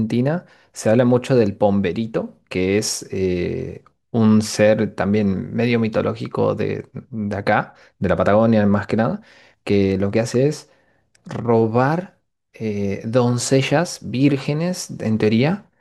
Argentina se habla mucho del pomberito, que es eh, un ser también medio mitológico de, de acá, de la Patagonia más que nada, que lo que hace es robar eh, doncellas vírgenes, en teoría,